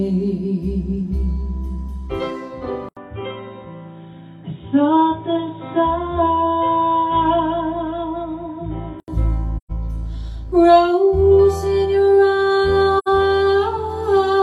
face I thought the sun.